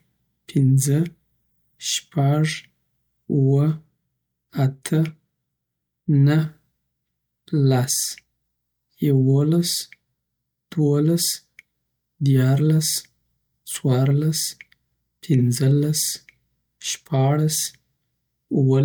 پنخه شپږ اوه اته نه لس یوولس دولس دیارلس څوارلس پنځه لس شپاړس اوه